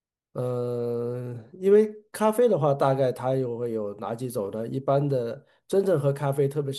嗯，呃因为咖啡的话，大概它又会有哪几种呢？一般的，真正喝咖啡，特别